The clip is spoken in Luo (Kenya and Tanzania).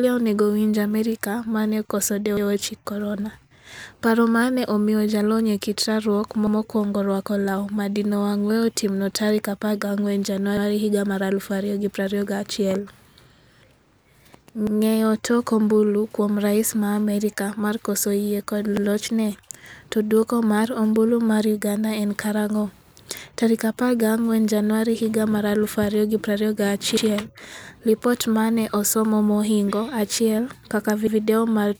onego winj Amerka mane okoso dewo chik korona. paro mane omiyo jalony e kit rwakruok mokwongo rwako law madino wang' weyo timno tarik 14 januari 2021. Ng'eyo tok ombulu kuom rais ma Amerka mar koso yie kod lochne? To duoko mar ombulu mar uganda en karang'o?14 Januari 2021Lipot mane osom mohingo 1 kaka video mar